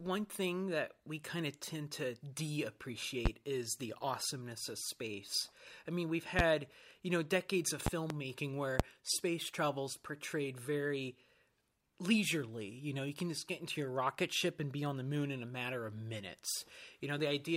one thing that we kind of tend to de-appreciate is the awesomeness of space. I mean, we've had, you know, decades of filmmaking where space travel's portrayed very leisurely. You know, you can just get into your rocket ship and be on the moon in a matter of minutes. You know, the idea